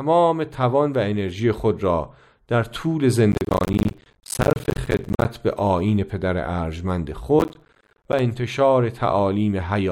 تمام توان و انرژی خود را در طول زندگانی صرف خدمت به آین پدر ارجمند خود و انتشار تعالیم حیات